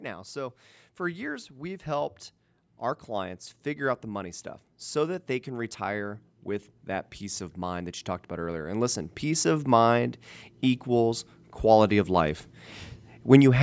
now. So, for years, we've helped our clients figure out the money stuff so that they can retire with that peace of mind that you talked about earlier. And listen, peace of mind equals quality of life. When you